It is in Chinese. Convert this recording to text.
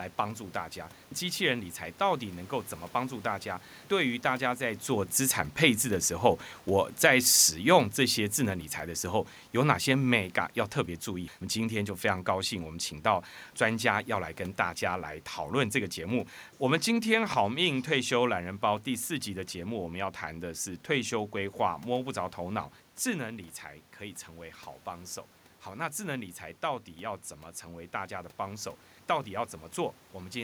来帮助大家。机器人理财到底能够怎么帮？祝大家！对于大家在做资产配置的时候，我在使用这些智能理财的时候，有哪些美感要特别注意？我们今天就非常高兴，我们请到专家要来跟大家来讨论这个节目。我们今天好命退休懒人包第四集的节目，我们要谈的是退休规划摸不着头脑，智能理财可以成为好帮手。好，那智能理财到底要怎么成为大家的帮手？到底要怎么做？我们今